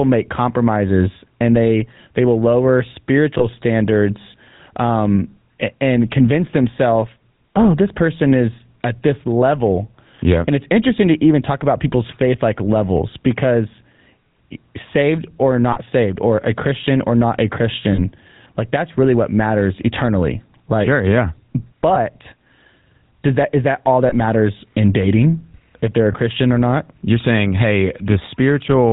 make compromises and they they will lower spiritual standards um, and convince themselves, oh, this person is at this level. Yeah. And it's interesting to even talk about people's faith like levels because saved or not saved or a Christian or not a Christian, like that's really what matters eternally. Like Sure, yeah. But does that is that all that matters in dating? If they're a Christian or not? You're saying, hey, does spiritual